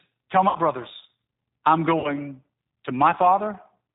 Tell my brothers, I'm going to my Father